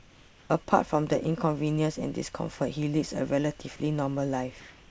apart from the inconvenience and discomfort he leads a relatively normal life